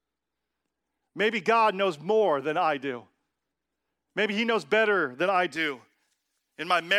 Maybe God knows more than I do. Maybe He knows better than I do in my